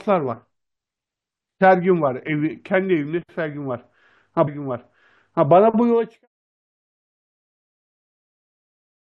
var. Sergim var. Evi, kendi evimde sergim var. Ha, bana bu yola çıkarken diyorlardı ki cep telefonuyla fotoğraf çekilmez.